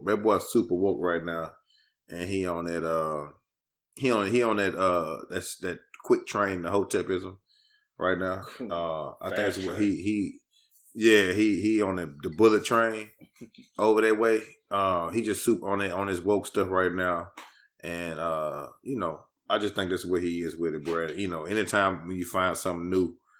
That boy's super woke right now, and he on that uh he on he on that uh that's that quick train the hotepism right now. Uh, I think that's what he he yeah he he on the, the bullet train over that way. Uh, he just super on it on his woke stuff right now, and uh, you know I just think that's where he is with it, where you know, anytime when you find something new,